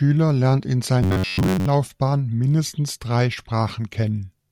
Schüler lernt in seiner Schullaufbahn mindestens drei Sprachen kennen.